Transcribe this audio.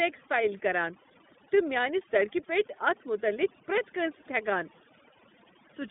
Tax file کران تہٕ میٛانہِ سڑکہ پیٹھ اتھ مُتعلق پریتھ كٲنسہِ تھیكان۔ سہُ